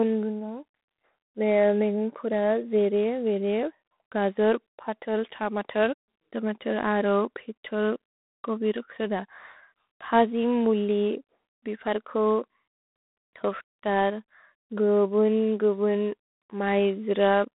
ग्न्। न्न्ग् मे ग्न्ग् प्र जेरे व्रे ग्ज्र्, पतुल्, तमतुर्। तमतुर् अरो प्तुल् क् ब्र्क् सोद। तजि म्लि बिफर् क् तोफ्तर् ग्ब्न् ग्ब्न् मैज्र